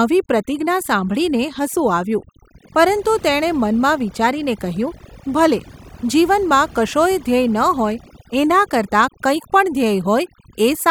આવી પ્રતિજ્ઞા સાંભળીને હસુ આવ્યું, પરંતુ તેણે મનમાં વિચારીને કહ્યું, ભલે, જીવનમાં કશોય ધ્યેય ન હોય, એના કરતાં કંઈક પણ ધ્યેય હોય એ